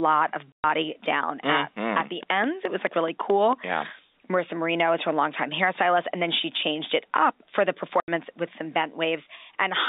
lot of body down at, mm-hmm. at the ends. It was like really cool. Yeah. Marissa Marino is her longtime hairstylist, and then she changed it up for the performance with some bent waves. And